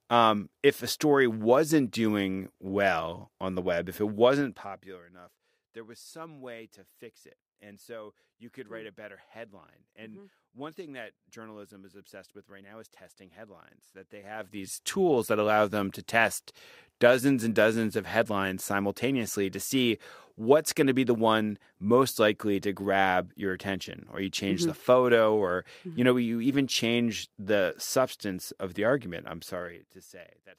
um, if a story wasn't doing well on the web, if it wasn't popular enough, there was some way to fix it. And so you could hmm. write a better headline. And mm-hmm. one thing that journalism is obsessed with right now is testing headlines, that they have these tools that allow them to test dozens and dozens of headlines simultaneously to see what's going to be the one most likely to grab your attention or you change mm-hmm. the photo or mm-hmm. you know you even change the substance of the argument i'm sorry to say that